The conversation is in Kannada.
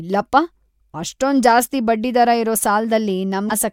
ಇಲ್ಲಪ್ಪ! ಅಷ್ಟೊಂದ್‌ ಜಾಸ್ತಿ ಬಡ್ಡಿದರ ಇರೋ ಸಾಲದಲ್ಲಿ ನಮ್ಗೆ ಆಸಕ್ತಿ